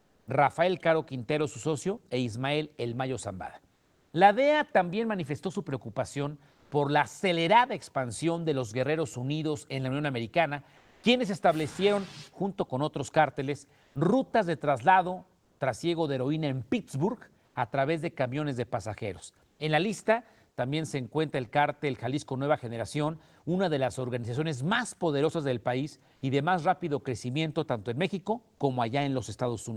Rafael Caro Quintero, su socio, e Ismael El Mayo Zambada. La DEA también manifestó su preocupación por la acelerada expansión de los Guerreros Unidos en la Unión Americana, quienes establecieron, junto con otros cárteles, rutas de traslado trasiego de heroína en Pittsburgh a través de camiones de pasajeros. En la lista también se encuentra el cártel Jalisco Nueva Generación, una de las organizaciones más poderosas del país y de más rápido crecimiento tanto en México como allá en los Estados